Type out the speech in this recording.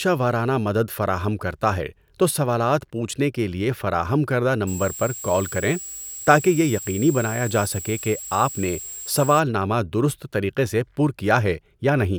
ورانہ مدد فراہم کرتا ہے تو سوالات پوچھنے کے لیے فراہم کردہ نمبر پر کال کریں تاکہ یہ یقینی بنایا جا سکے کہ آپ نے سوالنامہ درست طریقے سے پُر کیا ہے یا نہیں۔